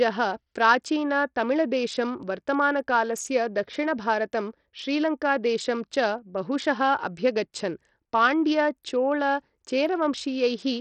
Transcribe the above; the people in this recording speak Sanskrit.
प्राचीन तमिळदेशं, वर्तमानकालस्य दक्षिणभारतं, श्रीलङ्कादेशं च बहुशः अभ्यगच्छन्, पाण्ड्य चोल चेरवंशीयैः